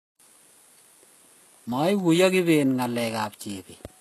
maiguyo kibet ngalek ab jebet